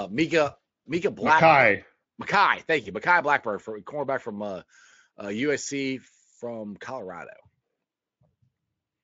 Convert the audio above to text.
Mika Mika Black Mackay. Mackay, thank you, Mackay Blackbird, for cornerback from uh, uh, USC from Colorado.